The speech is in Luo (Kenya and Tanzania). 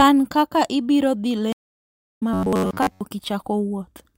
Chan kaka ibiro dhi lendo maboyo kapok ichako wuoth.